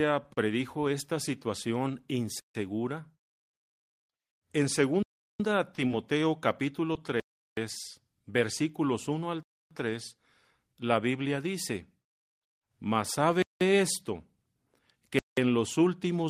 predijo esta situación insegura? En 2 Timoteo capítulo 3, versículos 1 al 3, la Biblia dice, Mas sabe esto, que en los últimos